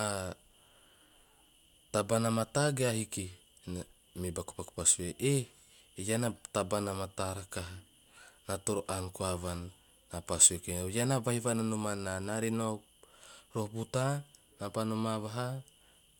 tabaan a mata ge ahiki?" Me bakubaku pa sue "eh ean a taban a mataa rakaha na toro aan koa van." Na pa sue keve "ean a vai vana nom a nana nare noa roputa apa noma vaha